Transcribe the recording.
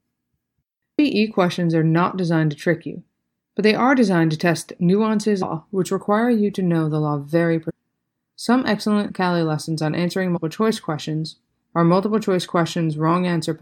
MBE questions are not designed to trick you but they are designed to test nuances law, which require you to know the law very Some excellent Cali lessons on answering multiple choice questions are multiple choice questions wrong answer